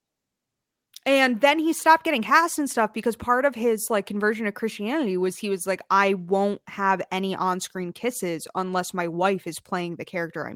and then he stopped getting cast and stuff because part of his like conversion to christianity was he was like i won't have any on-screen kisses unless my wife is playing the character i'm